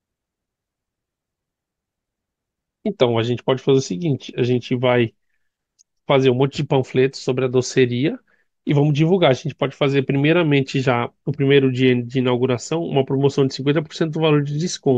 Então, a gente pode fazer o seguinte, a gente vai fazer um monte de panfletos sobre a doceria e vamos divulgar. A gente pode fazer, primeiramente, já no primeiro dia de inauguração, uma promoção de 50% do valor de desconto.